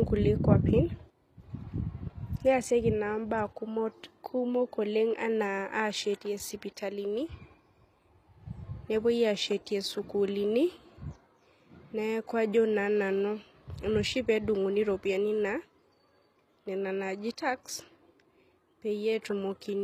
onkulie kwapi neasieki na mbaa kumok ana ashetie sipitalini nepuoi ashetie sukulini neaku ajo nanu inaoshi pedunguni ropiyani peyie etumokini